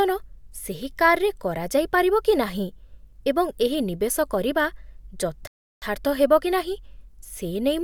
ସେହି କାର୍ରେ କରାଯାଇପାରିବ କି ନାହିଁ, ଏବଂ ଏହି ନିବେଶ କରିବା ଯଥାର୍ଥ ହେବ କି ନାହିଁ ସେ ନେଇ